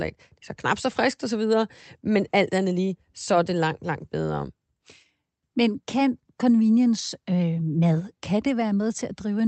Det er så knap så friskt osv., men alt andet lige, så er det langt, langt bedre. Men kan convenience øh, mad, kan det være med til at drive en